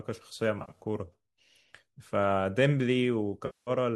شخصية مع الكورة فديمبلي وكافارا